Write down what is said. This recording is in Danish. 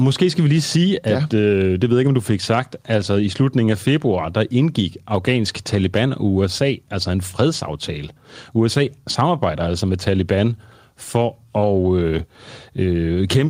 måske skal vi lige sige, at ja. øh, det ved jeg ikke, om du fik sagt, altså i slutningen af februar, der indgik afghansk Taliban og USA, altså en fredsaftale. USA samarbejder altså med Taliban for at øh, øh, kæmpe